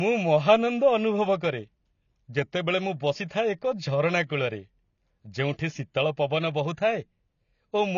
ମୁଁ ମହାନନ୍ଦ ଅନୁଭବ କରେ, ଯେତେବେଳେ ମୁଁ ବସିଥାଏ ଏକ ଝରଣା କୂଳରେ, ଯେଉଁଠି ଶୀତଳ ପବନ ବହୁଥାଏ ଓ